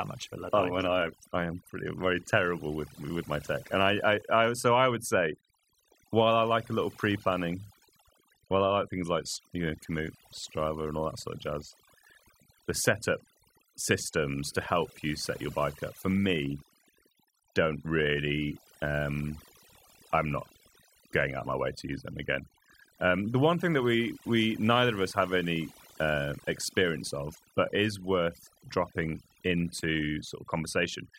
that much of a luddite. Oh, and I I am pretty very terrible with with my tech. And I, I, I so I would say, while I like a little pre planning, while I like things like you know Komoot, Strava, and all that sort of jazz, the setup systems to help you set your bike up for me don't really um, I'm not going out my way to use them again. Um, the one thing that we we neither of us have any uh, experience of, but is worth dropping into sort of conversation